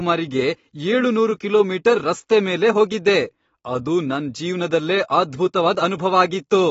ಕನ್ಯಾಕುಮಾರಿಗೆ ಏಳುನೂರ್ ಕಿಲೋಮೀಟರ್ ರಸ್ತೆ ಮೇಲೇ ಹೋಗಿದ್ದೆ, ಅದು ನನ್ ಜೀವ್ನದಲ್ಲೇ ಅದ್ಭುತ್ವಾದ್ ಅನುಭವ ಆಗಿತ್ತು.